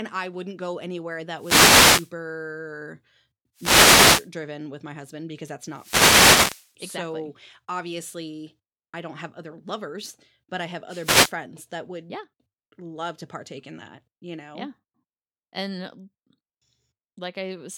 I wouldn't go anywhere that was super nature driven with my husband because that's not for him. Exactly. So obviously I don't have other lovers, but I have other best friends that would yeah. love to partake in that, you know? Yeah and like I